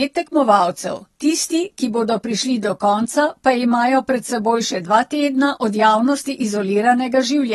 tekmovalcev, tisti, ki bodo prišli do konca, pa imajo pred seboj še dva tedna od javnosti izoliranega